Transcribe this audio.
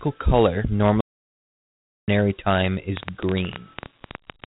color normally Ordinary Time is green.